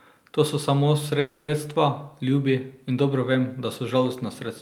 To so samo sredstva, ljubi, in dobro vem, da so žalostna sredstva.